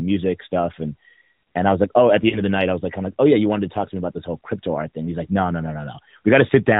music stuff and and I was like, oh, at the of the night, I was like, I'm like, oh yeah, you wanted to talk to me about this whole crypto art thing. He's like, no, no, no, no, no. We got to sit